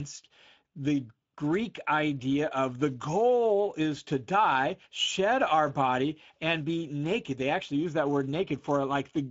the Greek idea of the goal is to die, shed our body, and be naked. They actually use that word naked for it. like the